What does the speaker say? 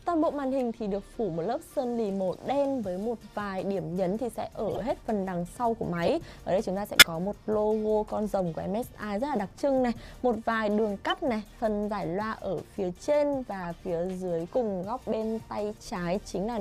Toàn bộ màn hình thì được phủ một lớp sơn lì màu đen với một vài điểm nhấn thì sẽ ở hết phần đằng sau của máy ở đây chúng ta sẽ có một logo con rồng của MSI rất là đặc trưng này một vài đường cắt này phần giải loa ở phía trên và phía dưới cùng góc bên tay trái chính là